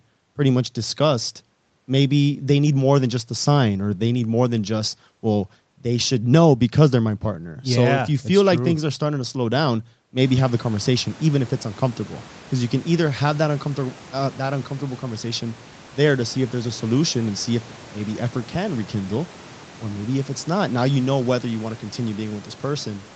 pretty much discussed maybe they need more than just the sign or they need more than just well they should know because they're my partner yeah, so if you feel like true. things are starting to slow down maybe have the conversation even if it's uncomfortable because you can either have that uncomfortable uh, that uncomfortable conversation there to see if there's a solution and see if maybe effort can rekindle or maybe if it's not now you know whether you want to continue being with this person